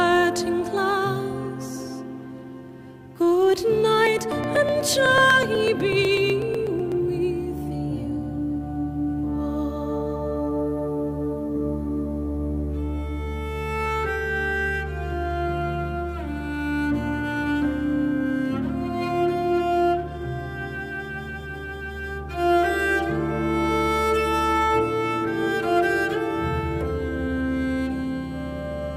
parting glass. Good night, and joy be.